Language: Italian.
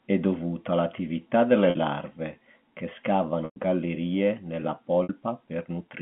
è dovuto all'attività delle larve che scavano gallerie nella polpa per